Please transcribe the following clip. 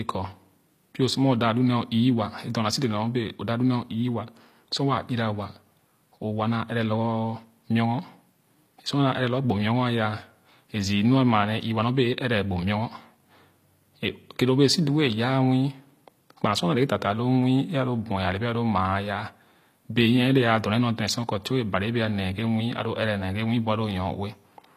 kɔ pio sor ema o daa lu nee o ii wa dorna si dee o dea lu nee oü wa chorna si dee o daa lu nee o ü wa sor waa ü ra wa o wa. o wa naa ɛrɛ lorgor gbo muzgon aya e zü nu a maa ne ü wa nyo bee e ɛrɛ gbo muzgon e kere o wɛɛ yaa muii kpaa sor a naa le ghe taataa lo nwii a lo buɛ ale alo maa aya benyie e le a dɔ nee nor deden sor kɔ twue bani e bee leghe muii alo o ɛrɛghe nwii bu alo nyoue